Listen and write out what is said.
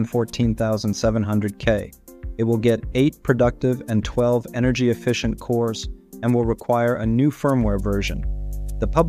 14700K. It will get 8 productive and 12 energy efficient cores and will require a new firmware version. The